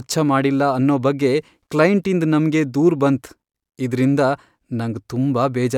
ಸ್ವಚ್ಛ ಮಾಡಿಲ್ಲ ಅನ್ನೋ ಬಗ್ಗೆ ಕ್ಲೈಂಟಿಂದ್ ನಮ್ಗೆ ದೂರು ಬಂತ್ ಇದ್ರಿಂದ ನಂಗ್ ತುಂಬಾ